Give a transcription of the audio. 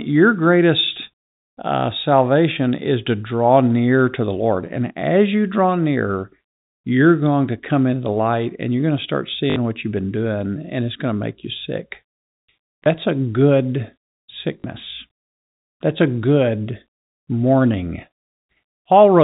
your greatest uh, salvation is to draw near to the Lord. And as you draw near, you're going to come into the light and you're going to start seeing what you've been doing, and it's going to make you sick. That's a good sickness. That's a good mourning. Paul wrote